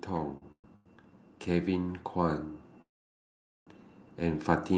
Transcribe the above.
Tong Kevin Kwan and Fatimah Lateef